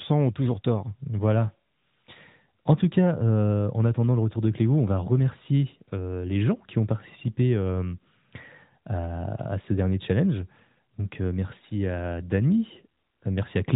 absents ont toujours tort. Voilà. En tout cas, en attendant le retour de Clégo, on va remercier les gens qui ont participé à, ce dernier challenge. Donc, merci à Dany, euh, merci à